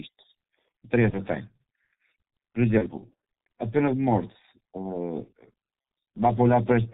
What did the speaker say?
nisto. Três até. Por exemplo, a pena de morte. eh, dá para olhar para este